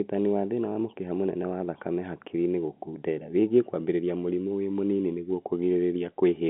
Urigitani wa thĩna wa mũkiha mũnene wa thakame hakiri-inĩ gũkundera wĩgiĩ kwambĩrĩria mũrimũ wĩ mũnini nĩguo kũrigĩrĩria